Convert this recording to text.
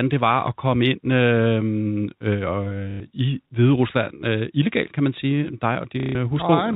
det var at komme ind øh, øh, øh, i Hvide Rusland øh, illegalt, kan man sige, dig og din øh, hustru. Nej,